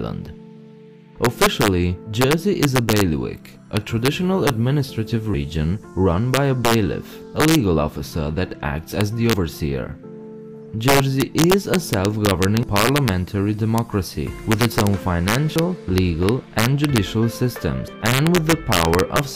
island. Officially, Jersey is a bailiwick, a traditional administrative region run by a bailiff, a legal officer that acts as the overseer. Jersey is a self-governing parliamentary democracy with its own financial, legal and judicial systems and with the power of